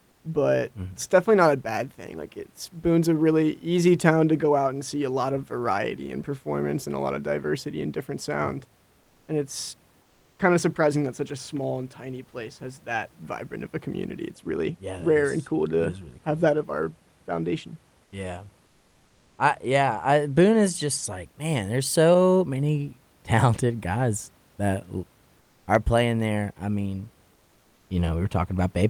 but mm-hmm. it's definitely not a bad thing. Like it's Boone's a really easy town to go out and see a lot of variety in performance and a lot of diversity and different sound. And it's kind of surprising that such a small and tiny place has that vibrant of a community. It's really yeah, rare is, and cool to really cool. have that of our foundation. Yeah. I yeah, I, Boone is just like man. There's so many talented guys that are playing there. I mean, you know, we were talking about Babe